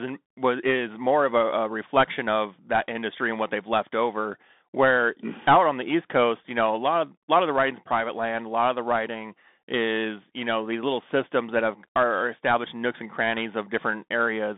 isn't was is more of a, a, reflection of that industry and what they've left over. Where mm. out on the east coast, you know, a lot of a lot of the riding's private land, a lot of the riding is you know these little systems that have are established nooks and crannies of different areas